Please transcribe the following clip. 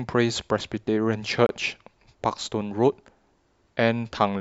Praise Presbyterian Church Parkstone Road and Tanglin